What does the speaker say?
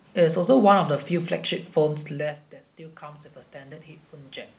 it is also one of the few flagship phones left that still comes with a standard headphone jack